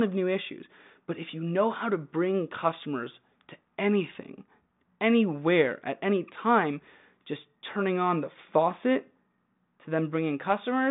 of new issues. But if you know how to bring customers to anything, anywhere at any time, just turning on the faucet to then bring in customers,